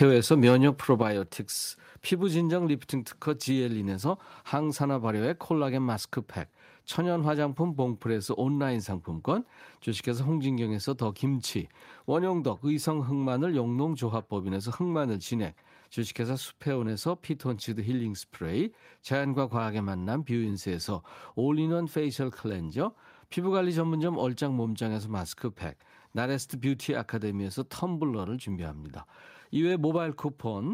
케어에서 면역 프로바이오틱스, 피부 진정 리프팅 특허 지엘린에서 항산화 발효의 콜라겐 마스크팩, 천연 화장품 봉프에서 온라인 상품권, 주식회사 홍진경에서 더 김치, 원용덕 의성 흑마늘 영농조합법인에서 흑마늘 진액, 주식회사 수페온에서 피톤치드 힐링 스프레이, 자연과 과학의 만남 뷰인스에서 올인원 페이셜 클렌저, 피부관리 전문점 얼짱 몸짱에서 마스크팩, 나레스트 뷰티 아카데미에서 텀블러를 준비합니다. 이외 모바일 쿠폰,